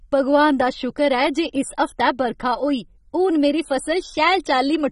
भगवान दा शुकर ऐ जे इस हफ्तै बरखा होई। हून मेरी फसल शैल चाल्ली